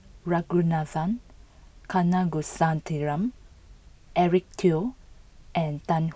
Ragunathar Kanagasuntheram Eric Teo and Tan